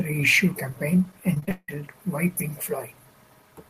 reissue campaign entitled Why Pink Floyd...?